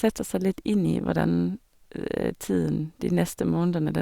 sette seg litt inn i hvordan tiden de neste månedene